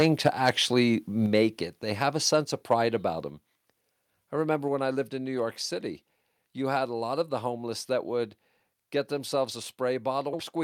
to actually make it. They have a sense of pride about them. I remember when I lived in New York City, you had a lot of the homeless that would get themselves a spray bottle